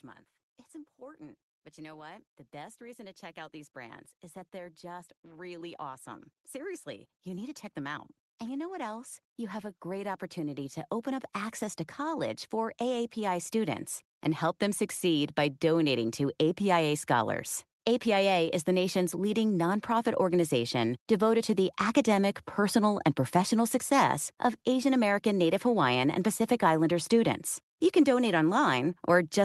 Month. It's important. But you know what? The best reason to check out these brands is that they're just really awesome. Seriously, you need to check them out. And you know what else? You have a great opportunity to open up access to college for AAPI students and help them succeed by donating to APIA Scholars. APIA is the nation's leading nonprofit organization devoted to the academic, personal, and professional success of Asian American, Native Hawaiian, and Pacific Islander students. You can donate online or just